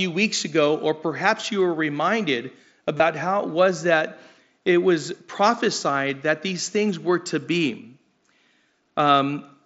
weeks ago, or perhaps you were reminded about how it was that it was prophesied that these things were to be. Um,